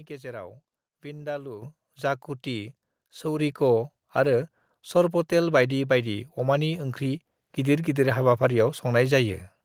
गेजेराव विंडालू, जाकुटी, चौरिको आरो सोरपोटेल बाइदि बाइदि अमानि ओंख्रि गिदिर गिदिर हाबाफारियाव संनाय जायो।"